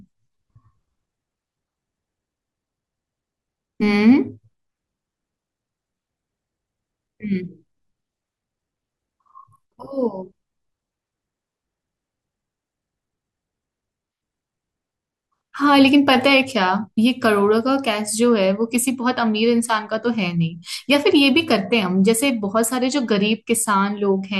हम्म हम्म ओह हाँ लेकिन पता है क्या ये करोड़ों का कैश जो है वो किसी बहुत अमीर इंसान का तो है नहीं या फिर ये भी करते हैं हम जैसे बहुत सारे जो गरीब किसान लोग हैं